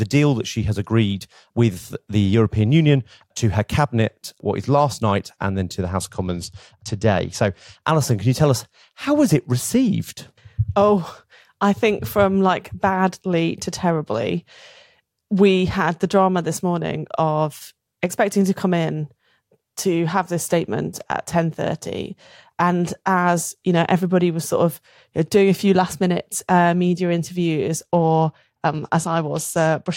deal that she has agreed with the european union to her cabinet what is last night and then to the house of commons today so alison can you tell us how was it received oh i think from like badly to terribly we had the drama this morning of expecting to come in to have this statement at 10.30 and as you know everybody was sort of you know, doing a few last minute uh, media interviews or um, as i was uh, brushing